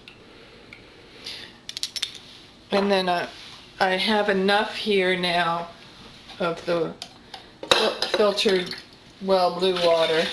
and then I, I have enough here now of the filtered WellBlue water